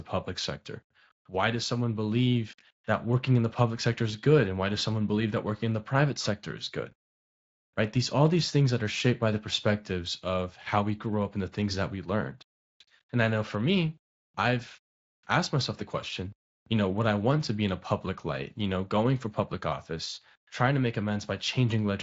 public sector? Why does someone believe that working in the public sector is good? And why does someone believe that working in the private sector is good? Right? These all these things that are shaped by the perspectives of how we grew up and the things that we learned. And I know for me, I've asked myself the question, you know, would I want to be in a public light, you know, going for public office, trying to make amends by changing